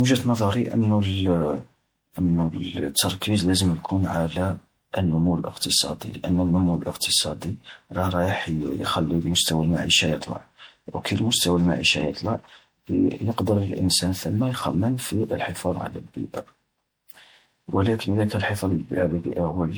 وجهة نظري أنو انو التركيز لازم يكون على النمو الاقتصادي، لأنو النمو الاقتصادي راه رايح يخلي المستوى المعيشة يطلع، وكي المستوى المعيشة يطلع، ي-يقدر الانسان ثم يخمم في الحفاظ على البيئة. ولكن إذا كان الحفاظ ع-على البيئة هو